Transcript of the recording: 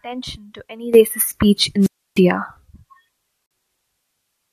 attention to any racist speech in media.